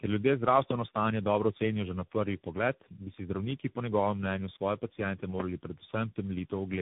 Ker ljudje zdravstveno stanje dobro ocenijo že na prvi pogled, bi si zdravniki po njegovem mnenju svoje paciente morali predvsem temeljito